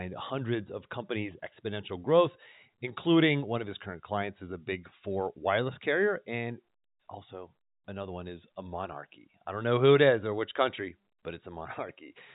hundreds of companies' exponential growth, including one of his current clients is a big four wireless carrier, and also another one is a monarchy. I don't know who it is or which country, but it's a monarchy.